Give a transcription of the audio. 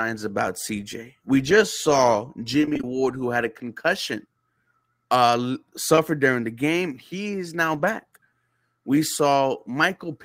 signs about CJ. We just saw Jimmy Ward, who had a concussion, uh, suffered during the game. He is now back. We saw Michael